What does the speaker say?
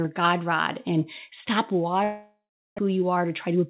your God rod and stop watering who you are to try to